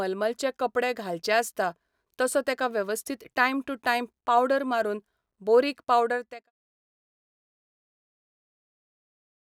मलमलचे कपडे घालचे आसता तसो तेका वेवस्थीत टायम टू टायम पावडर मारून बोरीक पावडर तेका घालून तशें तेका सांबाळून दवरूचें आसता